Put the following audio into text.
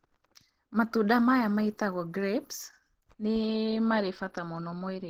Matunda maya magĩtagwo grapes, nĩ marĩ bata mũno mwĩrĩ-inĩ